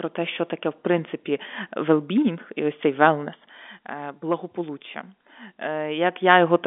те, що таке в принципі well-being, і ось цей wellness, е, благополуччя, е, як я його